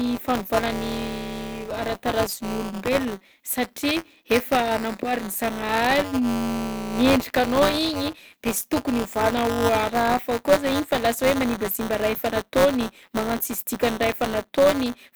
ny fanovana ny ara-tarazon'ny olombelona satria efa namboarin'ny zagnahary ny endrikanao igny de sy tokony hiovana ho raha hafa koa zay iny fa lasa hoe manimbazimba raha efa nataony, magnano tsisy dikany raha efa nataony,